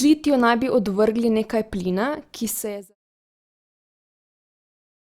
zlitju naj bi odvrgli nekaj plina, ki se je zaradi geometrije sistema